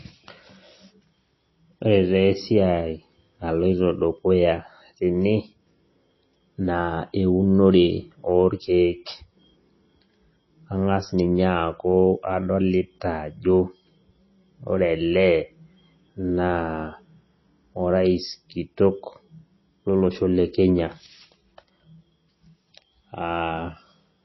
Ore taa esiai naloito dukuya tene naa eunore oo irkiek ang'as ninye ajo ore ele naa orais kitok lolosho le kenya